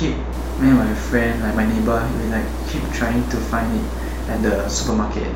keep me and my friend like my neighbour we like keep trying to find it at the supermarket